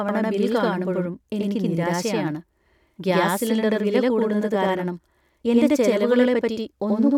തവണ ബിൽ കാണുമ്പഴും എനിക്ക് നിരാശയാണ്. ഗ്യാസ് സിലിണ്ടർ വില കൂടുന്നത് കാരണം എന്‍റെ ചെലവുകളെപ്പറ്റി ഒന്നുകൂടി